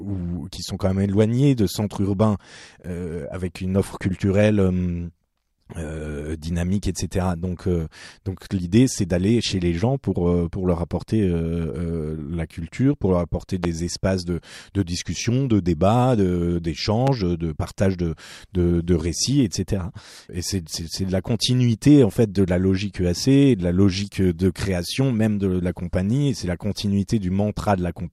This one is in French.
ou, qui sont quand même éloignés de centres urbains euh, avec une offre culturelle euh, dynamique, etc. Donc, euh, donc l'idée, c'est d'aller chez les gens pour, euh, pour leur apporter la culture, pour leur apporter des espaces de, de discussion, de débat, d'échange, de, de, partage de, de, récits, etc. Et c'est de la continuité, en fait, de la logique EAC, de la logique de création même de la compagnie. C'est la continuité du mantra de la